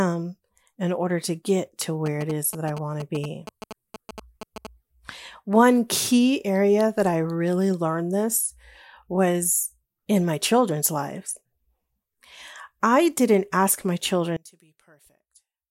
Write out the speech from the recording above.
am in order to get to where it is that I want to be. One key area that I really learned this was in my children's lives. I didn't ask my children to be perfect.